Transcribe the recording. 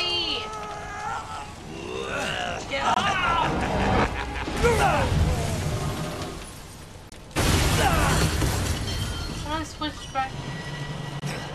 me! Get off! Someone switched back.